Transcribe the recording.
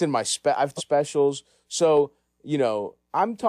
in my, spec. I've specials. So, you know, I'm